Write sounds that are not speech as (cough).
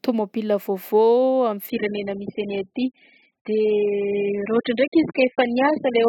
tômôbila vaovao amin'ny firenena misy anay aty de (hesitation) raha ohatra ndraiky izy ka efa niasa le